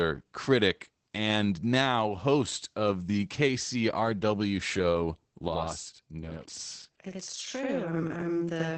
critic, and now host of the KCRW show Lost Notes. It's true. I'm I'm the